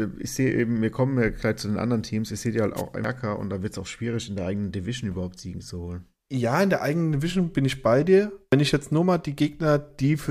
äh, ich sehe eben, wir kommen ja gleich zu den anderen Teams, ich sehe die halt auch einfach stärker und da wird es auch schwierig, in der eigenen Division überhaupt Siegen zu holen. Ja, in der eigenen Division bin ich bei dir, wenn ich jetzt nur mal die Gegner, die für